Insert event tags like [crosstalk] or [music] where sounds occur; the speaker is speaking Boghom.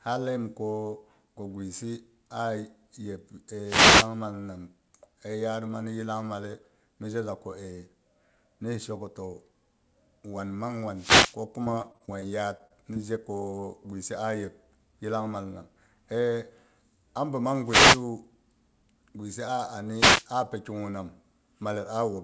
Ha laiyim ko guisi a yep yillang [hesitation] mal namai yarima mi yillangmalle mi ji za ku ae, mi hi sheko tau, wan mang wan ko kuma wan yada ni jeko guisi ayep yilla ngmal nam he am bi mang guisiwu guisia ani, api ki gu nam mallet a wup